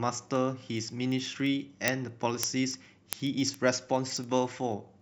master his ministry and the policies he is responsible for